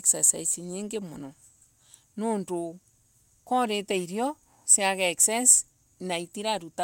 exercise nyingi muno niundu kurute irio ciaga excesss na